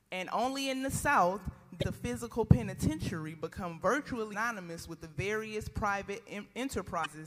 And only in the South the physical penitentiary become virtually synonymous with the various private em enterprises